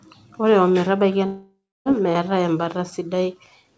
Ore ometabaiki metae embata sidai